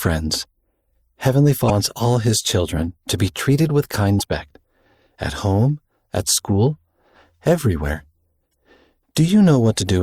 friends, Heavenly Father wants all His children to be treated with kindness respect, at home, at school, everywhere. Do you know what to do